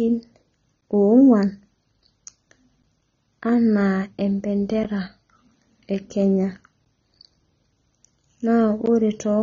oong'uan anaa empendera e Kenya,. Naa ore too